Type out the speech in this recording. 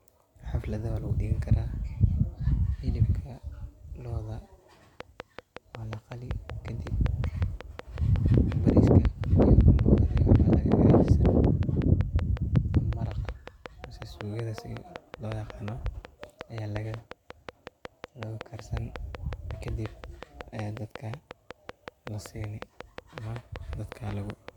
xafladu waa la u dhign karaa. hilibka looda waa la qali kadib bariska iyo mbogadu ayuu yiri. ama marak? mise su suuqadha loyaqaano ayaa laga lagu karsan kadib ayaa dadka la seenay ama dadka lagu